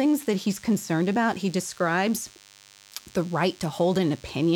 things that he's concerned about, he describes the right to hold an opinion